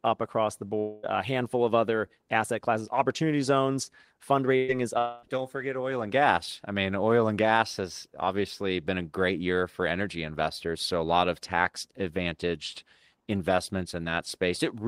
up across the board. A handful of other asset classes, opportunity zones, fundraising is Don't forget oil and gas. I mean, oil and gas has obviously been a great year for energy investors. So, a lot of tax advantaged investments in that space. It